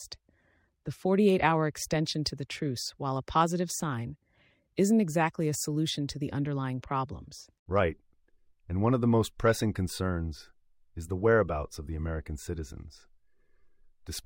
The 48 hour extension to the truce, while a positive sign, isn't exactly a solution to the underlying problems. Right and one of the most pressing concerns is the whereabouts of the American citizens. Despite